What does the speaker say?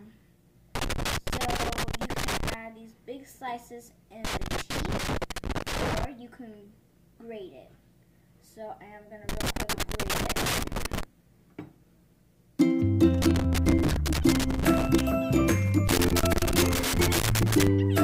so you can add these big slices in the tea or you can grate it. So I am gonna real quick grate it.